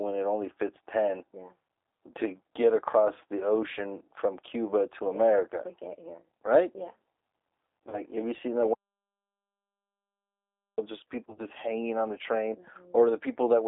when it only fits 10 yeah. to get across the ocean from Cuba to America. To get here. Right? Yeah. Like have you seen the it's all just people just hanging on the train mm-hmm. or the people that